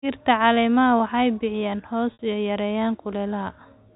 Dhirta caleemaha waxay bixiyaan hoos iyo yareeyaan kulaylka.